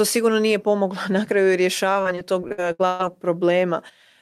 sigurno nije pomoglo na kraju rješavanju tog glavnog problema.